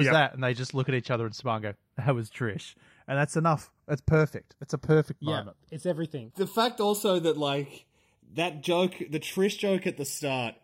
was that? And they just look at each other and smile and go, That was Trish. And that's enough. It's perfect. It's a perfect yep. moment. It's everything. The fact also that like that joke, the Trish joke at the start,